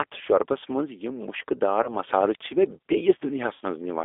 اتھ شۄربس منٛز یم مشکہ دار مسالہٕ چھ مےٚ بیٚیس دنیاہس منٛز نوان۔